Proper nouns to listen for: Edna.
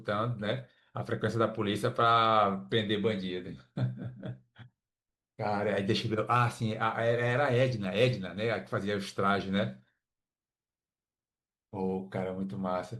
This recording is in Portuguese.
escutando, né, a frequência da polícia para prender bandido. Cara, aí deixa eu ver. Ah, sim, a- a- era a Edna, Edna, né, a que fazia os trajes, né? Ô, cara, muito massa.